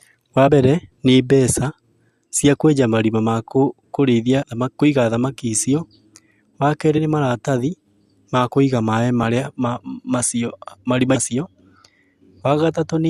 Wambere, nĩ mbeca cia kwenja marima ma kũrĩithia kũiga thamaki icio. Wakerĩ nĩ maratathi, ma kũiga maĩ marĩa macio marima-inĩ macio. Wagatatũ